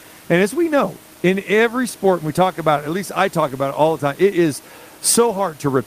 And as we know, in every sport, and we talk about it, at least I talk about it all the time, it is so hard to